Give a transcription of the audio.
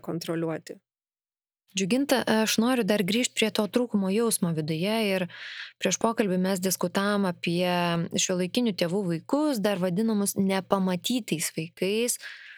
kontroliuoti. Džiuginta, aš noriu dar grįžti prie to trūkumo jausmo viduje ir prieš pokalbį mes diskutavom apie šio laikinių tėvų vaikus, dar vadinamus nepamatytais vaikais,